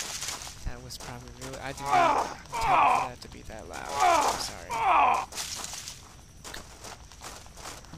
That was probably really... I did not intend for that to be that loud. I'm sorry. I'm